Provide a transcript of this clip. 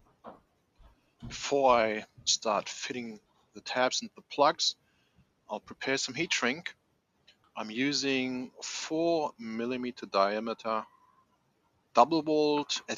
before I start fitting the tabs into the plugs, I'll prepare some heat shrink. I'm using 4 millimeter diameter double walled